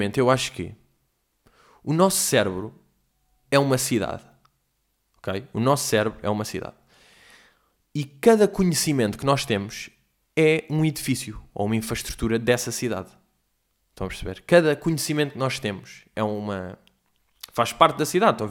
eu acho que o nosso cérebro é uma cidade ok? O nosso cérebro é uma cidade. E cada conhecimento que nós temos é um edifício ou uma infraestrutura dessa cidade. Estão a perceber? Cada conhecimento que nós temos é uma. faz parte da cidade. Estão a